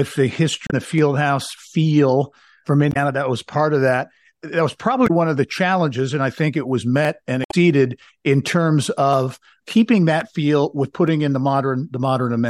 the history the fieldhouse feel from Indiana. That was part of that. That was probably one of the challenges, and I think it was met and exceeded in terms of keeping that feel with putting in the modern the modern